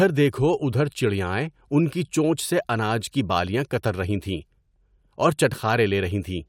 دیکھو ادھر چڑیائیں ان کی چونچ سے اناج کی بالیاں کتر رہی تھیں اور چٹخارے لے رہی تھیں۔